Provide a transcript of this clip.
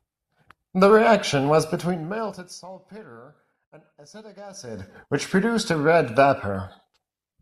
The reaction was between melted saltpetre and acetic acid which produced a red vapor.